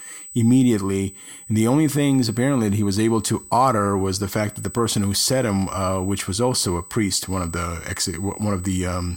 immediately. And the only things apparently that he was able to utter was the fact that the person who set him, uh, which was also a priest, one of the ex- one of the um,